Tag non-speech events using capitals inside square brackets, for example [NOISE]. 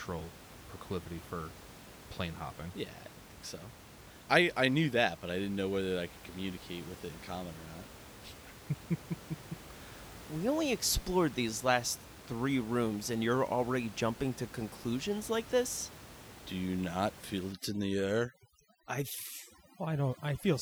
natural proclivity for plane hopping. Yeah, I didn't think so. I I knew that, but I didn't know whether I could communicate with it in common or not. [LAUGHS] we only explored these last three rooms, and you're already jumping to conclusions like this. Do you not feel it in the air? I. F- well, I don't. I feel